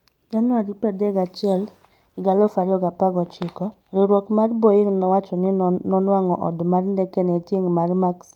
Januari 31 2019: Riwruok mar Boeing' nowacho ni nonwang'o oda mar ndekege tieng' mar Max